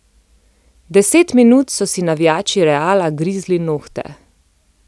Deset minut so si navijači Reala grizli nohte.